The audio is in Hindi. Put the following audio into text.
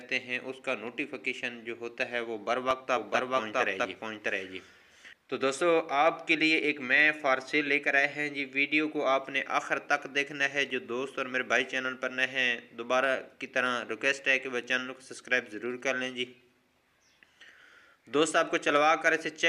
रहते हैं उसका नोटिफिकेशन जो होता है वो बर वक्त आप तक पहुँचता रहे जी तो दोस्तों आपके लिए एक मैं फारसी लेकर आए हैं जी वीडियो को आपने आखिर तक देखना है जो दोस्त और मेरे भाई चैनल पर नए हैं दोबारा की तरह रिक्वेस्ट है कि वह चैनल को सब्सक्राइब ज़रूर कर लें जी दोस्त आपको चलवा कर इसे